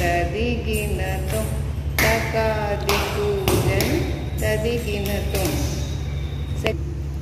తకదదిగినతుం తక దిగుజన్ తదిగినతుం